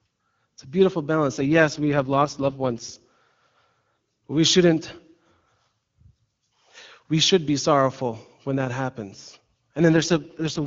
It's a beautiful balance. So, yes, we have lost loved ones, but we shouldn't, we should be sorrowful when that happens. And then there's a, there's a